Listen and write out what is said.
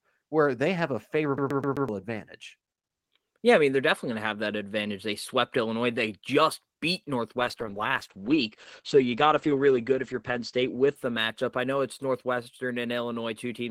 where they have a favorable advantage. Yeah, I mean, they're definitely going to have that advantage. They swept Illinois. They just beat Northwestern last week. So you got to feel really good if you're Penn State with the matchup. I know it's Northwestern and Illinois, two teams